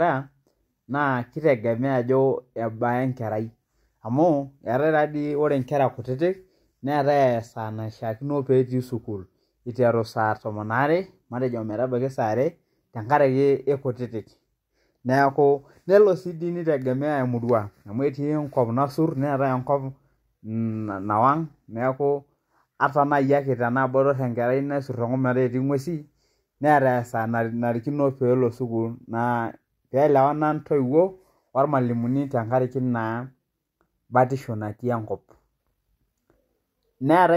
inkera, keitegemea ajo ebaa enkerai amuu eatae taa dei, ore inkera kutitik, neatae esaa naishaakino petii sukuul, eitaru saa tomon oare. matejo metabaki saa are, tengaraki ekutitik, neaku nelo sii dei neitegemea emurrua ,amu etii nkop nassur, neatae enkop nawang',neaku ata naii ake tenaa ebotorr enkerai nesur enkop metaa etii inguesi, neata saa nanarikino peelo sukuul. naa keelewana intoiwo olmwalimuni tengaraki naa batisho natii enkop. Neatae